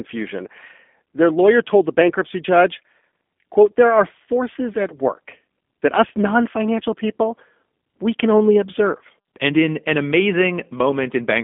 confusion. Their lawyer told the bankruptcy judge, Quote, there are forces at work that us non financial people, we can only observe. And in an amazing moment in